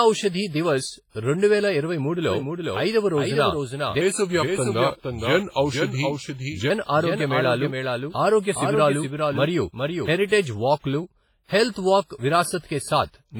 ఔషధి దివస్ రెండువేల ఇరవై మూడులో ఐదవ రోజున దేశవ్యాప్తంగా జన్ ఔషధి జన్ ఆరోగ్య మేళాలు, ఆరోగ్య శిబిరాలు మరియు హెరిటేజ్ వాక్లు, హెల్త్ వాక్ విరాసత్ కే సాథ్